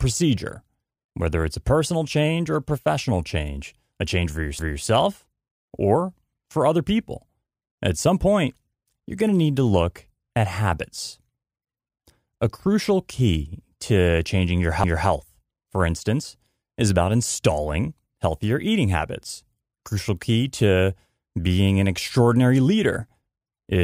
procedure, whether it's a personal change or a professional change, a change for yourself or for other people, at some point, you're going to need to look at habits. A crucial key to changing your health, for instance, is about installing healthier eating habits crucial key to being an extraordinary leader is